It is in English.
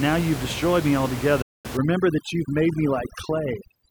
now you've destroyed me altogether. Remember that you've made me like clay,